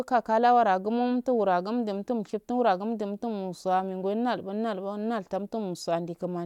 ka kalawaragumo umtu wura gum usuwan mingu umnalbo unalba unal tam tam sandi kumani